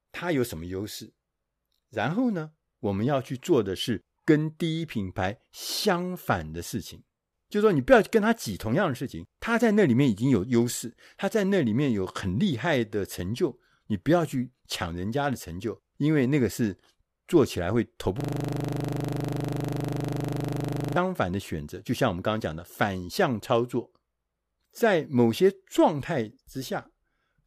它有什么优势？然后呢，我们要去做的是跟第一品牌相反的事情，就是说，你不要跟他挤同样的事情。他在那里面已经有优势，他在那里面有很厉害的成就，你不要去抢人家的成就，因为那个是做起来会头破相反的选择，就像我们刚刚讲的反向操作，在某些状态之下。